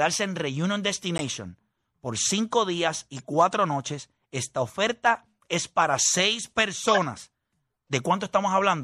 quedarse en Reunion Destination por 5 días y 4 noches. Esta oferta es para 6 personas. ¿De cuánto estamos hablando?